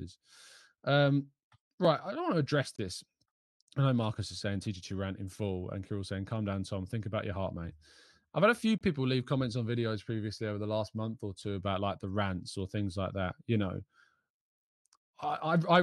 Um, right, I don't want to address this. I know Marcus is saying teacher to rant in full, and Kirill saying, "Calm down, Tom. Think about your heart, mate." I've had a few people leave comments on videos previously over the last month or two about like the rants or things like that. You know, I, I, I